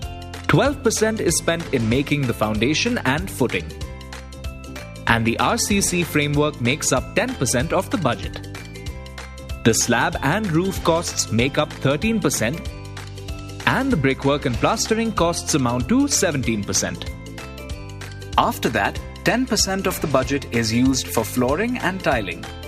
12% is spent in making the foundation and footing. And the RCC framework makes up 10% of the budget. The slab and roof costs make up 13%, and the brickwork and plastering costs amount to 17%. After that, 10% of the budget is used for flooring and tiling,